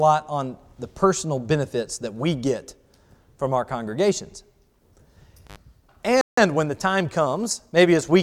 lot on the personal benefits that we get from our congregations. And when the time comes, maybe as we